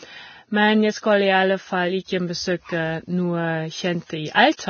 Men jeg skal i alle fall igjen besøke noe kjente i Alta.